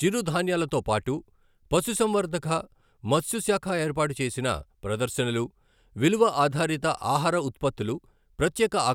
చిరు ధాన్యాలతో పాటు పశుసంవర్ధక, మత్స్యశాఖఏర్పాటు చేసిన ప్రదర్శనలు, విలువ ఆధారిత ఆహార ఉత్పత్తులు ప్రత్యేక